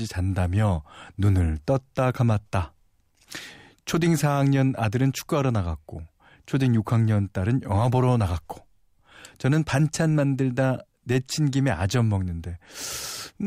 잔다며 눈을 떴다 감았다. 초딩 4학년 아들은 축구하러 나갔고 초딩 6학년 딸은 영화 보러 나갔고 저는 반찬 만들다 내친 김에 아점 먹는데